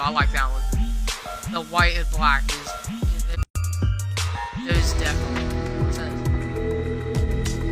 I like that one. The white and black is there's definitely